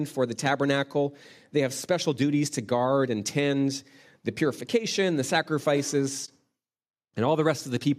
for the tabernacle. They have special duties to guard and tend the purification, the sacrifices, and all the rest of the people